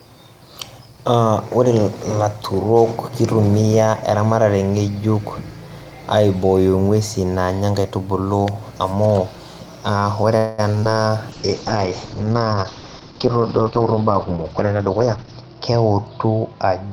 ore ilaturok keitumia eramatare ng`ejuk aiboyo ingwesin naanya inkaitubulu amuu ore ena AI naa keutu imbaa kumok ore enedukuya keutu ajo